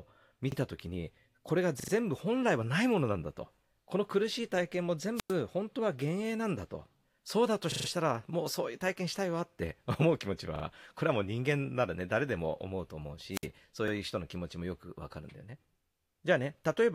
見たときに、これが全部本来はないものなんだと。この苦しい体験も全部本当は幻影なんだと。そうだとしたら、もうそういう体験したいわって 思う気持ちは、これはもう人間ならね、誰でも思うと思うし、そういう人の気持ちもよくわかるんだよね。じゃあね、例え